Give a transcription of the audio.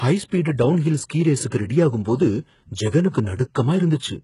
High speed downhill ski ரேசுக்கு ரெடியாகும்போது ஜெகனுக்கு நடுக்கமா இருந்துச்சு.